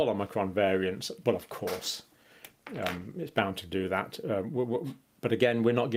Omicron variants. Well, of course, um, it's bound to do that. Um, uh, we we but again, we're not